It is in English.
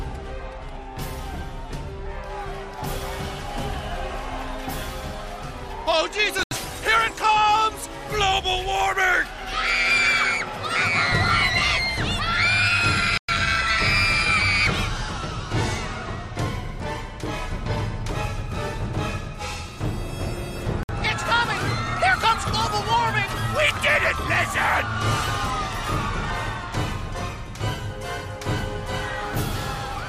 Oh, Jesus! Here it comes! Global warming! global warming! We did it,